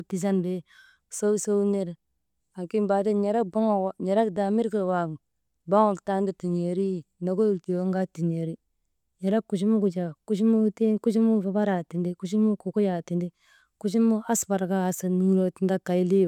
tisan bee sow, sow nir. Laakin baaden n̰erek boŋogu n̰erek daamir gek waagu, boŋok tanju tin̰eeri, noŋorik tiyon kaa tin̰eeri, n̰erek kuchumuk gu jaa kuchumuun tiŋ kuchumuu fafaraa tindi, kukuyaa tindi, kuchumuu asfar kaa nuŋuroo tindaka kay lii